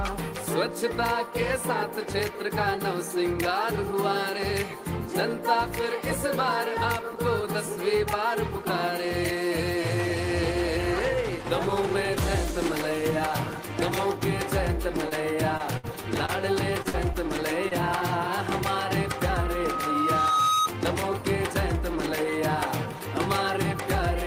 साथ स्वच्छता के साथ क्षेत्र का नव सिंगार हुआ रे जनता फिर इस बार आपको दसवीं बार पुकारे